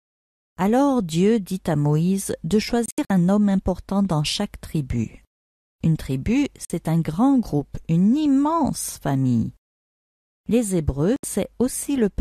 Alors Dieu dit à Moïse de choisir un homme important dans chaque tribu. Une tribu, c'est un grand groupe, une immense famille. Les Hébreux, c'est aussi le